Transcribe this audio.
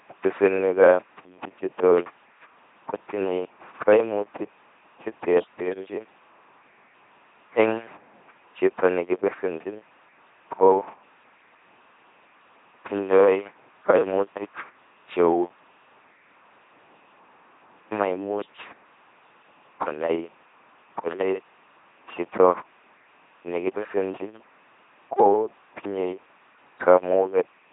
Besenikab digital kotinye kaimutik cheterterchin. En chito nekibesenchin ih ko tindoo kaimutik cheuu maimuch konai chito kole nekibesenchin kotinye kamuget